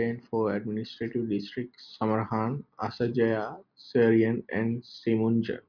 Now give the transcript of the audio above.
four administrative districts: Samarahan, Asajaya, Serian and Simunjan.